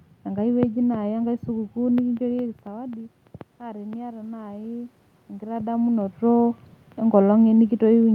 supukuuni naaji nikincherieki sawadi naa teniyata naaji enkitadamunoto enkolong' nikitoiunyieki,